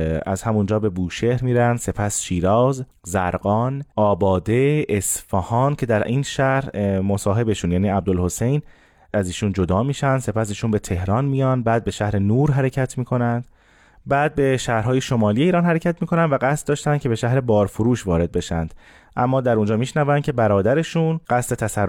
از همونجا به بوشهر میرن سپس شیراز زرقان آباده اصفهان که در این شهر مصاحبشون یعنی عبدالحسین از ایشون جدا میشن سپس ایشون به تهران میان بعد به شهر نور حرکت میکنند بعد به شهرهای شمالی ایران حرکت میکنن و قصد داشتن که به شهر بارفروش وارد بشند اما در اونجا میشنوند که برادرشون قصد تصرف